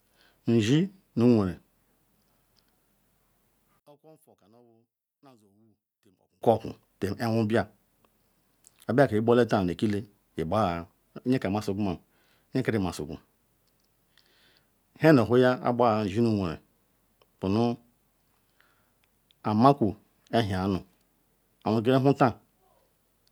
Nzi nu nweren okwukwo nfu kanu owo azi owo ken okwukokwu ken owu bia obu ike igbola ta mobu ekile igbala nyeka masiguma nyekari masigu nhe nu ohia ogbaha nzi nu mweren bunu amako ewhi anu aweruke ahuta